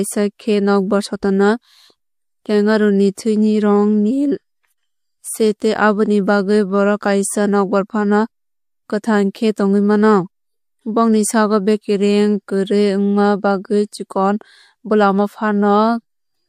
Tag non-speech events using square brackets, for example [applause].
kaisa khe nokbar sotonu. Kangaroo [unintelligible] ni thui ni rong neel se tei aboni bagwui bohrok kisa nokbar fano kwthang khe tongwui mano. Bongni sago bekereng kwrwui ongba bagwui chikon bwlamo fano